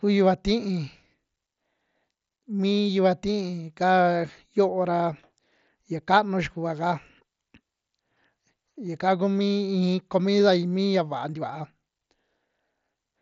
kuu yuva ti'i, mii yuva ti'i kaa yo'o ra ya kanu xikua'ka yaka ku mii iin comida mi ya vaa ntikuaa